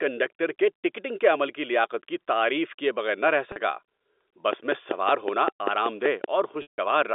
Conductor کے ticketing کے عمل کی لیاقت کی تعریف کیے بغیر نہ رہ سکا۔ بس میں سوار ہونا آرام دہ اور خوشگوار